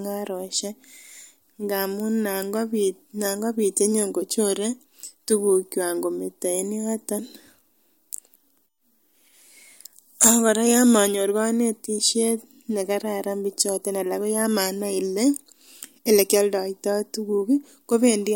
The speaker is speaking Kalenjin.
chemungarosiek ngamun nan kobit nan kobit chenyon kochore tuguk kwak ngometo en yoton. Ak kora yon monyor konetisiet nekararan bichoton ana ko yan manai ele elekioldoitoo tuguk ih kobendii